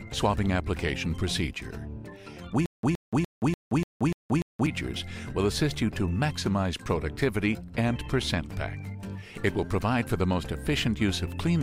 swabbing application procedure. We procedures will assist you to maximize productivity and percent pack. It will provide for the most efficient use of